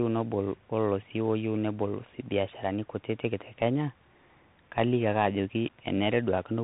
oyieuu nebol biasharani kutitik te kenya naa kaliki ake ajoki kenare ake duoo